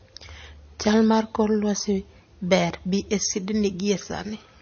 chal mar kor lwasi ber bi e sydney gie sani